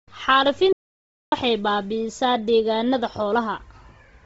Xaalufinta waxay baabi'isaa degaannada xoolaha.